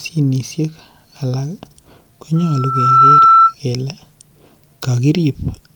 Nyolu keker kele kakiyachi boisit